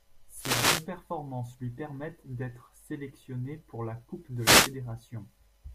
Ses bonnes performances lui permettent d'être sélectionnée pour la Coupe de la Fédération.